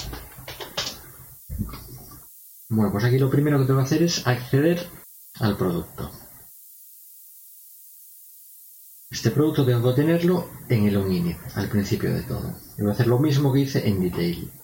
Bueno, pues aquí lo primero que tengo que hacer es acceder al producto. Este producto tengo que tenerlo en el onInit, al principio de todo. Y voy a hacer lo mismo que hice en detail.